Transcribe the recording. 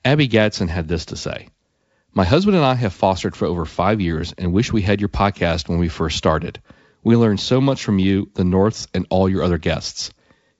Abby Gadsden had this to say. My husband and I have fostered for over five years and wish we had your podcast when we first started. We learned so much from you, the Norths, and all your other guests.